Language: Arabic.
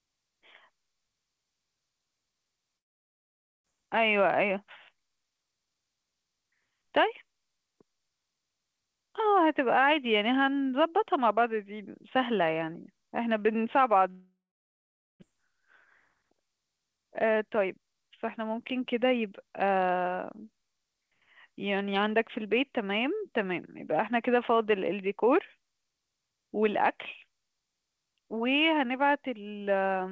ايوه ايوه طيب اه هتبقى عادي يعني هنظبطها مع بعض دي سهلة يعني احنا بنساعد بعضينا آه طيب فاحنا ممكن كده يبقى يعني عندك في البيت تمام تمام يبقى احنا كده فاضل الديكور والأكل وهنبعت ال